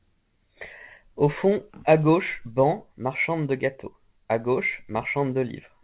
Au fond, à gauche, bancs, marchande de gâteaux ; à gauche, marchande de livres.